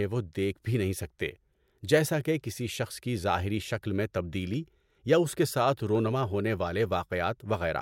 وہ دیکھ بهی نہیں سکتے جیسا کہ کسی شخص کی ظاہری شکل میں تبدیلی یا اس کے ساتھ رونما ہونے والے واقعات وغیرہ۔